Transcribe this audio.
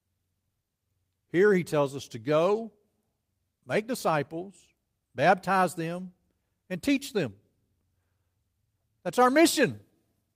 Here he tells us to go, make disciples, baptize them, and teach them. That's our mission.